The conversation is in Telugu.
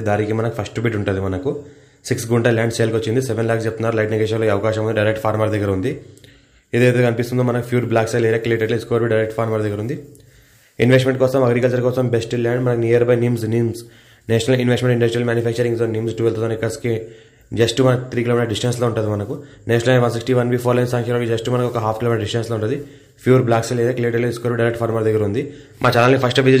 దారికి మనకు ఫస్ట్ బిట్ ఉంటుంది మనకు సిక్స్ గుంట ల్యాండ్ సేల్కి వచ్చింది సెవెన్ ల్యాక్స్ చెప్తున్నారు లైట్ నెగేషన్లో అవకాశం ఉంది డైరెక్ట్ ఫార్మర్ దగ్గర ఉంది ఏదైతే కనిపిస్తుందో మనకు pure black soil area clear score direct farmer దగ్గర ఉంది ఇన్వెస్ట్మెంట్ కోసం అగ్రికల్చర్ కోసం బెస్ట్ ల్యాండ్ మనకు nearby NIMZ NIMZ national investment industrial manufacturing zone NIMZ twelve thousand ఎకర్స్కి జస్ట్ మన త్రీ కిలోమీటర్ డిస్టెన్స్లో ఉంటుంది మనకు next line one sixty one B four line సంఖ్యలో జస్ట్ మనకు ఒక హాఫ్ కిలోమీటర్ డిస్టెన్స్లో ఉంటుంది ప్యూర్ బ్లాక్ లేదా క్లియర్ స్కోర్ డైరెక్ట్ ఫార్మర్ దగ్గర ఉంది మా ఛానల్ని ఫస్ట్ విజిట్